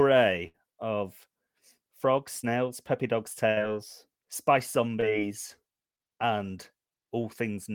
puree of frogs, snails, peppy dogs' tails, spice zombies, and all things